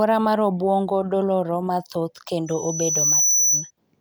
Aluora mar Obuongo doloro mathoth kendo obedo matin.